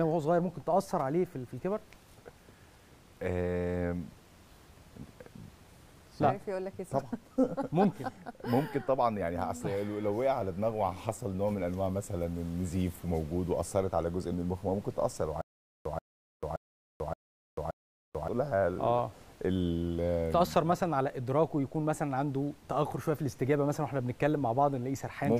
وهو صغير ممكن تاثر عليه في الكبر؟ آه شايف عارف يقول لك ايه طبعا ممكن ممكن طبعا يعني اصل لو وقع على دماغه حصل نوع من انواع مثلا النزيف موجود واثرت على جزء من المخ ممكن تاثر وعايش بتقولها اه تاثر مثلا على ادراكه يكون مثلا عنده تاخر شويه في الاستجابه مثلا واحنا بنتكلم مع بعض نلاقيه سرحان